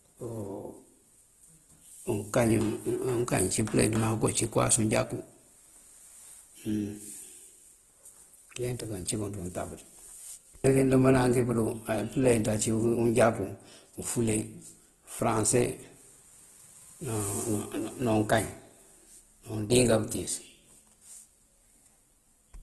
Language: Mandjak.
unkañ ací pëleenţ ma uko cí këwáas unjakú këleenţ kaŋ cí kuŋ ţí untáb ţí. Meki ndëmbá nánki pëdú këleenţ ací unjakú, ufule, faranse ná unkañ, ná undiŋa bëtíis.